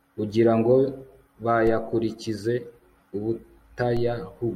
ugira ngo bayakurikize ubutayahuga